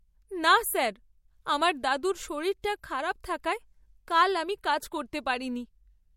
না স্যার, আমার দাদুর শরীরটা খারাপ থাকায় কাল আমি কাজ করতে পারিনি।